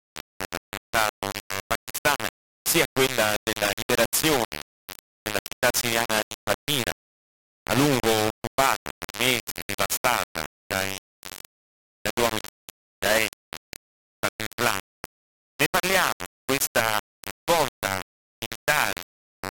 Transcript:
dell'attentato in Pakistan, sia quella della liberazione eh, della città siriana di Palmira eh, a lungo occupata per mesi e devastata dai, eh, dagli uomini di Daesh, eh, dello Stato islamico. Ne parliamo di questa eh, svolta eh, militare ma